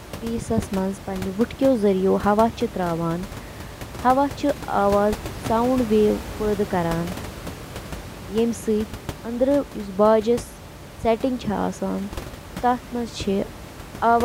پٲدٕ کرنہٕ خٲطرٕ بجلی ہنٛد استعمال کران یُس روٹی ٹوسٹس منٛز براؤن چُھ کران۔ ٹوسٹر اوون چِھ برقی کرنٹ سۭتۍ کوائلن ہنٛد ذریعہٕ تیار گژھن وٲل انفراریڈ تابکٲری ہنٛد